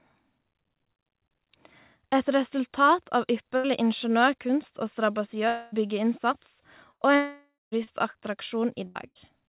Et resultat av ypperlig ingeniørkunst og strabasiøs byggeinnsats, og turistattraksjon i dag.